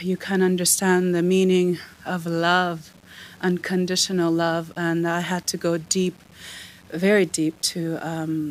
you can understand the meaning of love, unconditional love. And I had to go deep, very deep, to um,